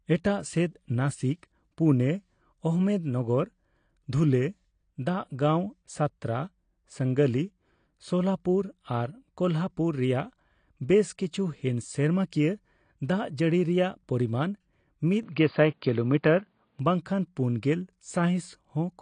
ᱮᱴᱟᱜ ᱥᱮᱫ, ᱱᱟᱥᱤᱠ, ᱯᱩᱱᱮ, ᱟᱦᱚᱢᱮᱫᱱᱚᱜᱚᱨ, ᱫᱷᱩᱞᱮ, ᱫᱟᱜ ᱜᱟᱣ, ᱥᱟᱛᱨᱟ, ᱥᱟᱝᱞᱤ, ᱥᱳᱞᱟᱯᱩᱨ ᱟᱨ ᱠᱳᱞᱦᱟᱯᱩᱨ ᱨᱮᱭᱟᱜ ᱵᱮᱥ ᱠᱤᱪᱷᱩ ᱦᱤᱥ ᱥᱮᱨᱢᱟᱠᱤᱭᱟ ᱫᱟᱜᱡᱟᱲᱤ ᱨᱮᱭᱟᱜ ᱯᱚᱨᱤᱢᱟᱱ ᱢᱤᱫ ᱜᱮᱥᱟᱭ ᱠᱤᱞᱳᱢᱤᱴᱟᱨ ᱵᱟᱝᱠᱷᱟᱱ ᱔᱐ ᱥᱟᱭᱦᱤᱥ ᱦᱚᱸ